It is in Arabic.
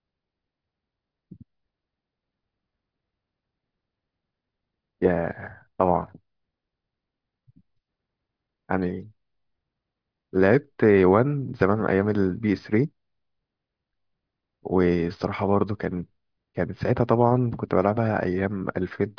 يا طبعا يعني لعبت وان زمان ايام البي اس 3 والصراحه برضو كان كانت ساعتها طبعا كنت بلعبها ايام